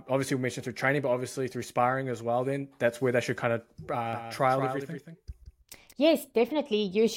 obviously we mentioned through training, but obviously through sparring as well. Then that's where they should kind of uh, trial everything yes, definitely. You